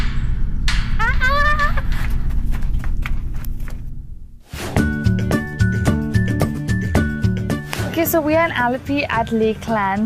Okay, so we are in Alleppey at Lands,